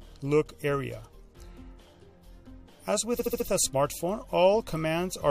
look area. As with a smartphone, all commands are